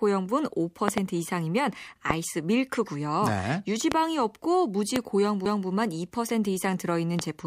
고형분 5% 이상이면 아이스 밀크고요. 네. 유지방이 없고 무지 고형분만 2% 이상 들어있는